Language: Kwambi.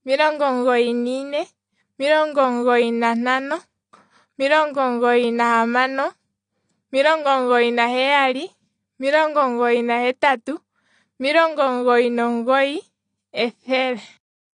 Omilongo omugoyi niine, omilongo omugoyi nantano, omilongo omugoyi nahamano, omilongo omugoyi naheyali, omilongo omugoyi nahetatu, omilongo omuguyi nomugoyi, ethele.